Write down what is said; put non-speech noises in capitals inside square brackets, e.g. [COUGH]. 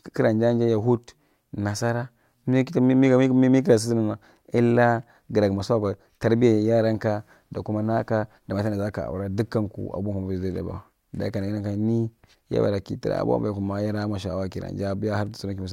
jai akwanja yahud masara [UNINTELLIGIBLE] illaa guda mwa saakwa tarbiyan yaaranka da kuma naaka da matanda zaka auwra dikkan ku [UNINTELLIGIBLE] dayi ka nigi nang kan ni yabara ki tra kwa abaku ma ydaa mwa shaawa har ki la jaabia wue siratisira